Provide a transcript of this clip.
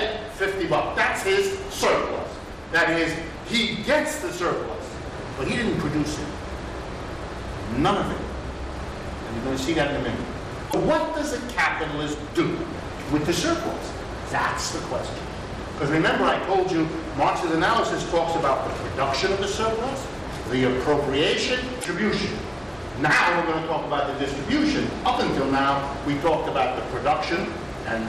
50 bucks. That's his surplus. That is, he gets the surplus, but he didn't produce it. None of it. And you're going to see that in a minute. what does a capitalist do with the surplus? That's the question. Because remember I told you Marx's analysis talks about the production of the surplus, the appropriation, distribution. Now we're going to talk about the distribution. Up until now, we talked about the production and